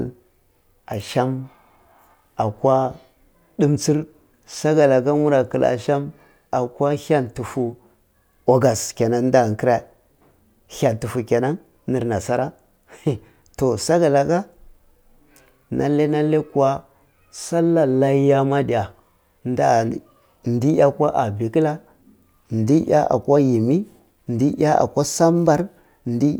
asham akwa dim tsur saka laka mura kal asam akwa hya tufu august kenan tu nda da krae hya tufu kenan tunda da krae saka laka lallai, lallai kuwa sallar laya ma diya nda’a ndi ya akwo atta bikala ndi ya akwa yemi ndi ya akwa sakar sambar ndi